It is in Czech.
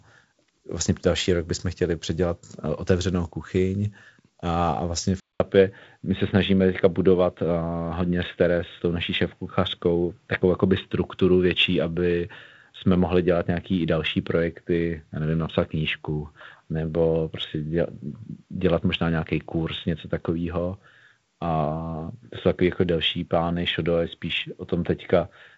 vlastně další rok bychom chtěli předělat eh, otevřenou kuchyň a, a vlastně v etapě my se snažíme teďka budovat eh, hodně s Teres, s tou naší šéfkuchařkou, takovou jakoby strukturu větší, aby jsme mohli dělat nějaký i další projekty, já nevím, napsat knížku, nebo prostě dělat, dělat možná nějaký kurz, něco takového. A to jsou takové jako další plány, Shodo je spíš o tom teďka